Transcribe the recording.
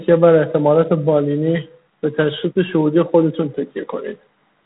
بر احتمالات بالینی به تشخیص شهودی خودتون تکیه کنید!